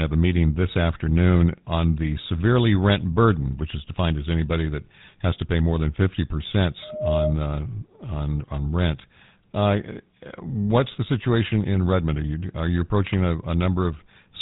to have a meeting this afternoon on the severely rent burden, which is defined as anybody that has to pay more than 50% on, uh, on, on rent. Uh, what's the situation in Redmond? Are you, are you approaching a, a number of